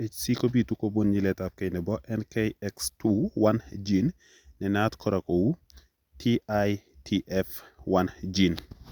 BHC kobitu kobun nyiletabge nebo NKX2 1 gene nenaat kora kou TITF1 gene.